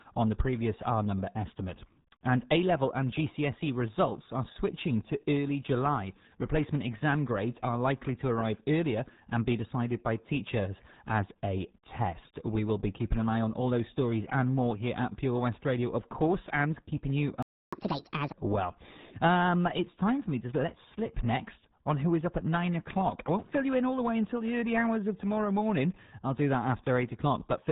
on the previous R number estimate. And A level and GCSE results are switching to early July. Replacement exam grades are likely to arrive earlier and be decided by teachers as a test. We will be keeping an eye on all those stories and more here at Pure West Radio, of course, and keeping you up to date as well. Um, it's time for me to let slip next on who is up at nine o'clock. I won't fill you in all the way until the early hours of tomorrow morning. I'll do that after eight o'clock. But